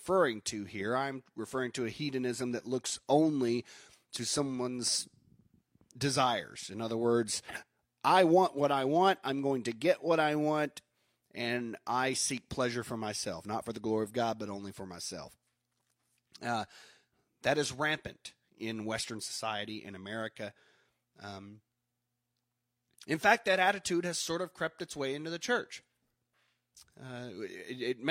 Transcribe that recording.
referring to here. I'm referring to a hedonism that looks only to someone's desires. In other words, I want what I want, I'm going to get what I want, and I seek pleasure for myself, not for the glory of God, but only for myself. Uh, that is rampant in Western society, in America. Um, in fact, that attitude has sort of crept its way into the church. Uh, it, it,